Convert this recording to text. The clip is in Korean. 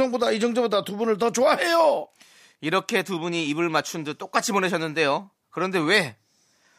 정우성보다 이정재보다 두 분을 더 좋아해요. 이렇게 두 분이 입을 맞춘 듯 똑같이 보내셨는데요. 그런데 왜